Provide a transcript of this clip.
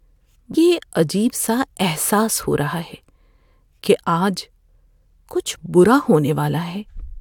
یہ عجیب سا احساس ہو رہا ہے کہ آج کچھ برا ہونے والا ہے۔